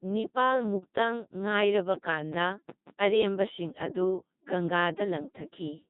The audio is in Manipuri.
ꯅꯤꯄꯥꯜ ꯃꯨꯛꯇꯪ ꯉꯥꯏꯔꯕꯀꯥꯟꯗ ꯑꯔꯦꯝꯕꯁꯤꯡ ꯑꯗꯨ ꯒꯪꯒꯥꯗ ꯂꯪꯊꯈꯤ꯫